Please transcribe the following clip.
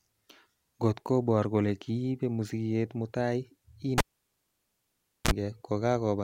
Ngot kobor kole kiipe musiket mutai indee agenge kokakobata